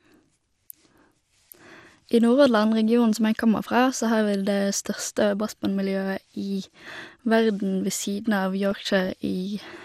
I Nordhordland, regionen som jeg kommer fra, så har vi det største brassbandmiljøet i verden ved siden av Yorkshire i